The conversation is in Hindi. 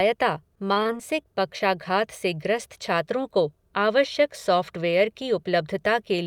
सहायता मानसिक पक्षाघात से ग्रस्त छात्रों को आवश्यक सॉफ़्टवेयर की उपलब्धता के